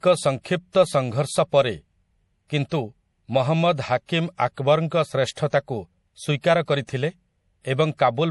ଏକ ସଂକ୍ଷିପ୍ତ ସଂଘର୍ଷ ପରେ, କିନ୍ତୁ, ମହମ୍ମଦ୍‌ ହାକିମ୍‌ ଆକବରଙ୍କ ଶ୍ରେଷ୍ଠତାକୁ ସ୍ୱୀକାର କରିଥିଲେ ଏବଂ କାବୁଲ